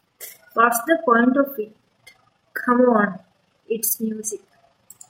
What's the point of it?' C'mon, it's music!